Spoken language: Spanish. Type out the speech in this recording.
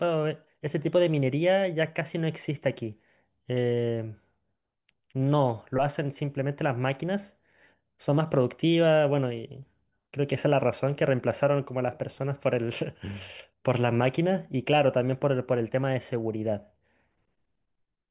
tipo, eh, ese tipo de minería ya casi no existe aquí. Eh, no, lo hacen simplemente las máquinas, son más productivas, bueno, y creo que esa es la razón que reemplazaron como a las personas por el, por las máquinas y claro, también por el, por el tema de seguridad.